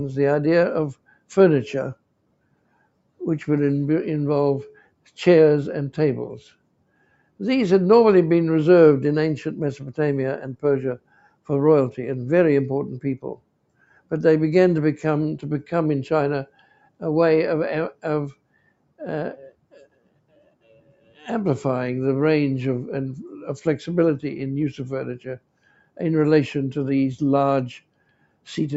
the idea of furniture, which would in involve chairs and tables. These had normally been reserved in ancient Mesopotamia and Persia for royalty and very important people. But they began to become, to become in China a way of, of uh, amplifying the range of, and of flexibility in use of furniture in relation to these large seated